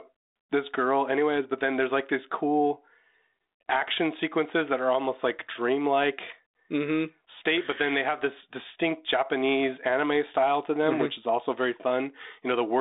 this girl anyways, but then there's like this cool action sequences that are almost like dreamlike mm-hmm. state, but then they have this distinct Japanese anime style to them, mm-hmm. which is also very fun. You know, the